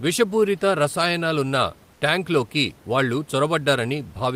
విషపూరిత రసాయనాలున్న ట్యాంక్లోకి వాళ్ళు చొరబడ్డారని